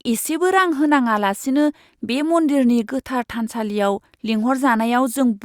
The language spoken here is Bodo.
इसेबो रां होनाङालासिनो बे मन्दिरनि गोथार थानसालियाव लिंहरजानायाव जों